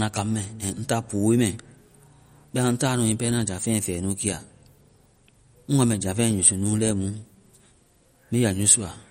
na kaŋ mɛ, ɛŋ ta pooe mɛ. Bɛma ŋ ta nu, hiŋi pɛ na jáfeŋ fɛ nu kia, ŋ wa mbɛ jáfeŋ usua nu lɛimu, me a usua.